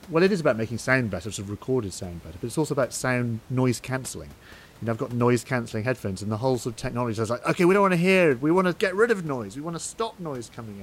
Well, it is about making sound better, sort of recorded sound better, but it's also about sound noise cancelling. You know, I've got noise cancelling headphones, and the whole sort of technology is like, okay, we don't want to hear. It. We want to get rid of noise. We want to stop noise coming